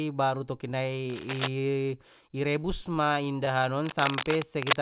baru tokinnai i rebus ma indahan on sampe sekitar